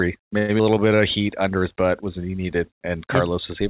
Maybe little bit of heat under his butt was what he needed, and Carlos was